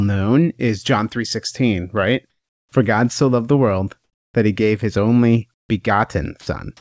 known, is John 3.16, right? For God so loved the world that he gave his only begotten Son,